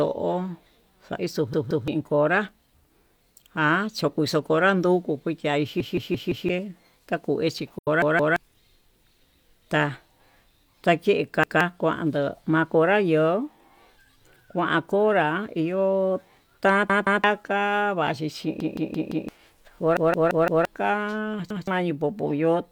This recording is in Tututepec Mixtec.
kua sufrir xhin konrá ha chukuchu konra ndukio kuiya'a, ahi chita xhike tai chikonrá ta takekua kuandó mokonra yo'o kuan kobra iho ta'a tiyaka vaxhi xhin konra tiyaka chamayu kopoyote.